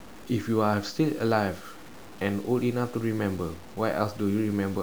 if you're still alive and old enough to remember what else do you remember